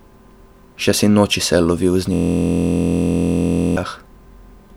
Še sinoči se je lovil z vejah.